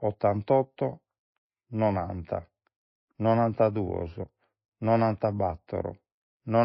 ottantotto nonanta nonantaduos nonantabattor